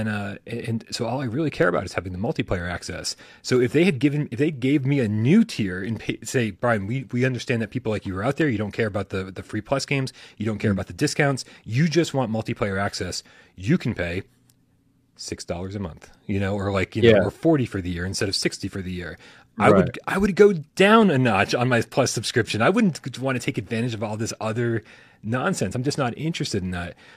uh, and so all I really care about is having the multiplayer access. So if they had given, if they gave me a new tier and pay, say, Brian, we, we understand that people like you are out there. You don't care about the, the free plus games. You don't care hmm. about the discounts. You just want multiplayer access. You can pay six dollars a month, you know, or like you yeah. know, or forty for the year instead of sixty for the year. I right. would I would go down a notch on my plus subscription. I wouldn't want to take advantage of all this other nonsense. I'm just not interested in that.